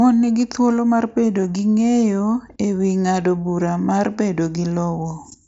Mon nigi thuolo mar bedo gi ng’eyo e wi ng’ado bura mar bedo gi lowo.